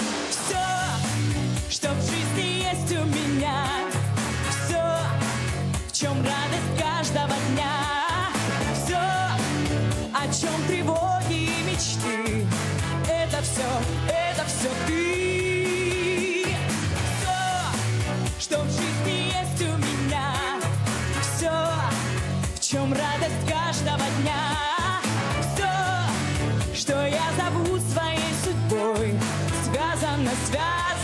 чем радость каждого дня. Все, о чем тревоги и мечты, это все, это все ты. Все, что в жизни есть у меня, все, в чем радость каждого дня. Все, что я зову своей судьбой, связано, связано.